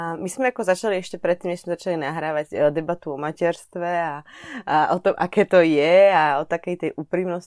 A my jsme jako začali ještě předtím, než jsme začali nahrávat eh, debatu o materstve a, a o tom, aké to je a o také té upřímnosti